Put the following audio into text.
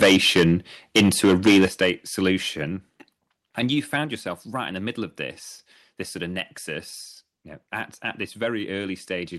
innovation into a real estate solution? And you found yourself right in the middle of this this sort of nexus, you know, at at this very early stage of